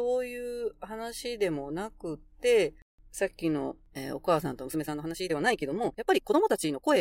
そういう話でもなくて、さっきの、えー、お母さんと娘さんの話ではないけども、やっぱり子供たちの声